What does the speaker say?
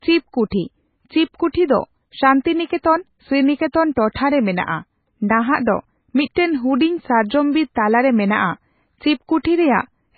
ᱪᱤᱯᱠᱩᱴᱷᱤ᱾ ᱪᱤᱯᱠᱩᱴᱷᱤ ᱫᱚ ᱥᱟᱱᱛᱤᱱᱤᱠᱮᱛᱚᱱᱼᱥᱨᱤᱱᱤᱠᱮᱛᱚᱱ ᱴᱚᱴᱷᱟ ᱨᱮ ᱢᱮᱱᱟᱜᱼᱟ ᱾ ᱱᱟᱦᱟᱜ ᱫᱚ ᱢᱤᱫᱴᱟᱝ ᱦᱩᱰᱤᱧ ᱥᱟᱨᱡᱚᱢ ᱵᱤᱨ ᱛᱟᱞᱟ ᱨᱮ ᱢᱮᱱᱟᱜᱼᱟ ᱪᱤᱯᱠᱩᱴᱷᱤ ᱨᱮᱭᱟᱜ